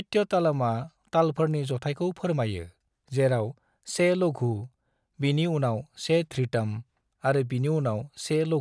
मात्यतालमआ तालफोरनि जथायखौ फोरामायो जेराव 1 लघु, बिनि उनाव 1 धृतम् आरो बिनि उनाव 1